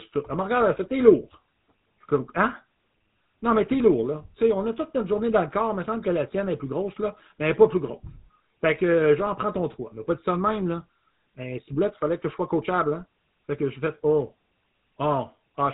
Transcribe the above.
sur tout. Elle me regarde, elle fait T'es lourd. Je Hein? Non, mais t'es lourd, là. sais, on a toute notre journée dans le corps. Il me semble que la tienne est plus grosse, là, mais elle n'est pas plus grosse. Fait que, genre, euh, prends ton 3. Mais pas de ça de même, là. Mais Ciboulette, il fallait que je sois coachable, hein. Fait que je fais, oh, oh, ah, je